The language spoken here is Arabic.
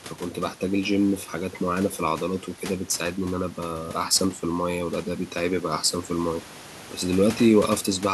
فكنت بحتاج الجيم في حاجات معينه في العضلات وكده بتساعدني ان انا ابقى احسن في المايه والاداء بتاعي بيبقى احسن في المايه بس دلوقتي وقفت سباحه